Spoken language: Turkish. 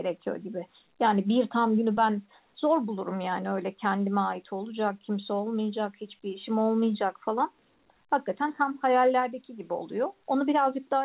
gerekiyor gibi. Yani bir tam günü ben zor bulurum yani öyle kendime ait olacak, kimse olmayacak, hiçbir işim olmayacak falan. Hakikaten tam hayallerdeki gibi oluyor. Onu birazcık daha